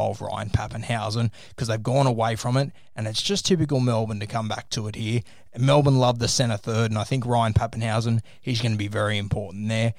involve Ryan Papenhuyzen because they've gone away from it, and it's just typical Melbourne to come back to it here Melbourne love the centre third, and I think Ryan Papenhuyzen, he's going to be very important there.